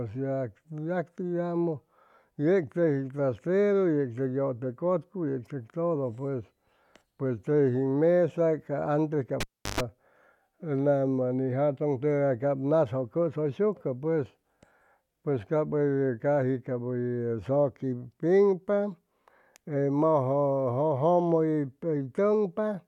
iwʉ yacti yamʉ yeg teji trasteru teji te yʉte cʉtcuy teji todo pues pues teji mesa ca antes ca nama ni jatʉŋ tʉgay cap nasjʉ cʉsʉysucʉ pues cap hʉy caji cap hʉy zʉqui piŋpa e mʉjʉ jʉm hʉy tʉŋpa